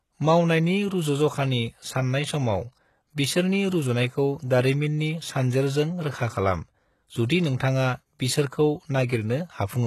मावनायनि रूजुज’खानि साननाय समाव बिसोरनि रुजुनायखौ दारिमिननि सानजेरजों रोखा खालाम, जुदि नोंथाङा बिसोरखौ नागिरनो हाफुङोब्ला।